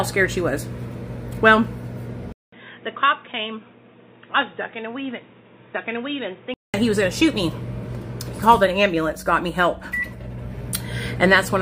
scared she was. Well, the cop came. I was ducking and weaving, ducking and weaving, thinking that he was going to shoot me. He called an ambulance, got me help. And that's when